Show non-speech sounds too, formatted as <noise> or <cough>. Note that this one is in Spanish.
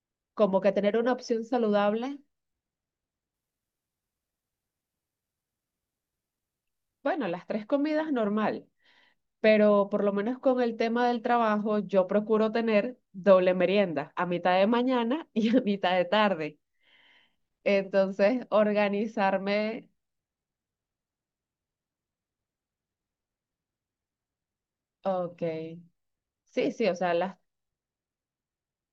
como que tener una opción saludable, bueno, las tres comidas normal, pero por lo menos con el tema del trabajo, yo procuro tener doble merienda, a mitad de mañana <laughs> y a mitad de tarde. Entonces, organizarme, ok, sí, sí, o sea, las,